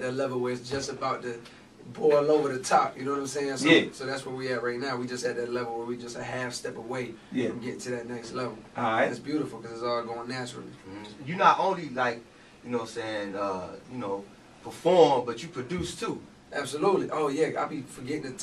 that level where it's just about to boil over the top. You know what I'm saying? So, yeah. So that's where we at right now. We just at that level where we just a half step away yeah. from getting to that next level. All right. it's beautiful because it's all going naturally. Mm-hmm. You not only like, you know, what I'm saying, uh, you know, perform, but you produce too. Absolutely. Oh yeah, I be forgetting to